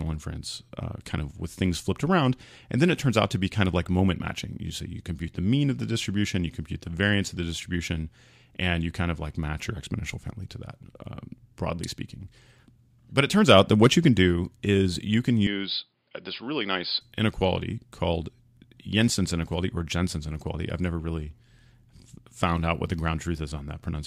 inference uh, kind of with things flipped around. And then it turns out to be kind of like moment matching. You so you compute the mean of the distribution, you compute the variance of the distribution, and you kind of like match your exponential family to that, um, broadly speaking. But it turns out that what you can do is you can use uh, this really nice inequality called Jensen's inequality or Jensen's inequality. I've never really found out what the ground truth is on that